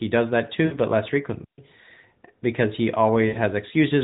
He does that too, but less frequently because he always has excuses